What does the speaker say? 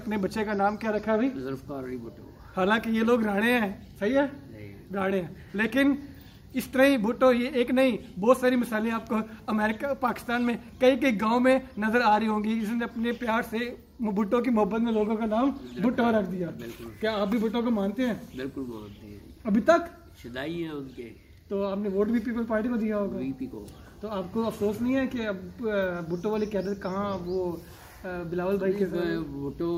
اپنے بچے کا نام کیا رکھا علی بھٹو حالانکہ یہ لوگ ہیں صحیح ہے ہیں لیکن اس طرح ہی بھٹو یہ ایک نہیں بہت ساری مثالیں آپ کو امریکہ پاکستان میں کئی کئی گاؤں میں نظر آ رہی ہوں گی جس نے اپنے پیار سے کی محبت میں لوگوں کا نام بھٹو رکھ دیا کیا آپ بھی بھٹو کو مانتے ہیں ابھی تک شدائی ان کے تو آپ نے ووٹ بھی تو آپ کو افسوس نہیں ہے کہ بھٹو قیادت کہاں وہ بلاول بھائی کے